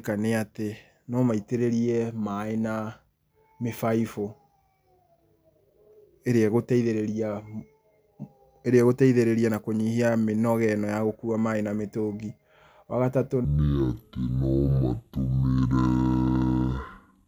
nĩ atĩ no maitĩrĩrie maĩ na mĩbaibũ, ĩrĩa ĩgũteithĩrĩria na kũnyihia mĩnoga ĩno ya gũkua maĩ na mĩtũngi. Wagatatũ nĩ atĩ no matũmĩre,